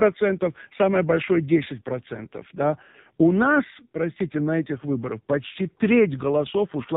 2%, самое большое 10%. Да? У нас, простите, на этих выборах почти треть голосов ушла